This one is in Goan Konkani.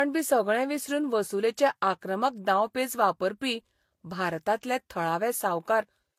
बी सगळें विसरून वसुलेचे आक्रमक दाव पेंच वापरपी भारतांतले थळावे सावकार